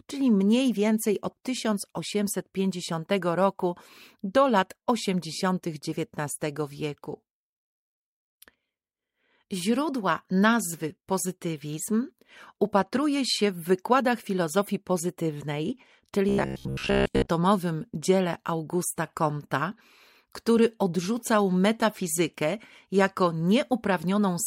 czyli mniej więcej od 1850 roku do lat 80. XIX wieku. Źródła nazwy pozytywizm upatruje się w wykładach filozofii pozytywnej, czyli takim sześciotomowym dziele Augusta Comta, który odrzucał metafizykę jako nieuprawnioną